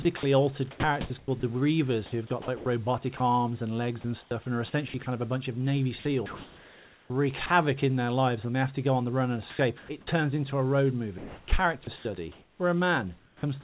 physically altered characters called the Reavers, who've got like robotic arms and legs and stuff, and are essentially kind of a bunch of Navy SEALs wreak havoc in their lives and they have to go on the run and escape. It turns into a road movie, a character study where a man comes